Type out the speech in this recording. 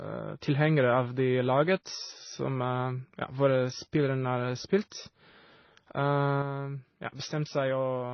tilhengere av det laget, s som ja, hvor spilleren har spilt, ja, bestemte seg å